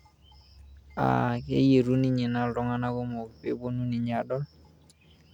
aakeyetu ninye naa ltungana kumok peyie polotu ninye adol,